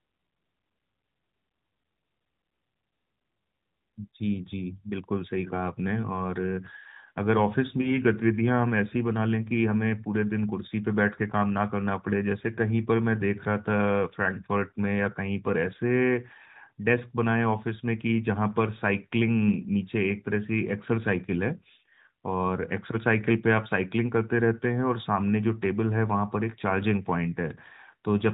जी जी बिल्कुल सही कहा आपने और अगर ऑफिस में गतिविधियां हम ऐसी बना लें कि हमें पूरे दिन कुर्सी पे बैठ के काम ना करना पड़े जैसे कहीं पर मैं देख रहा था फ्रैंकफर्ट में या कहीं पर ऐसे डेस्क बनाए ऑफिस में कि जहां पर साइकिलिंग नीचे एक तरह से एक्सरसाइकिल है और एक्सोसाइकिल पे आप साइकिलिंग करते रहते हैं और सामने जो टेबल है वहां पर एक चार्जिंग पॉइंट है तो जब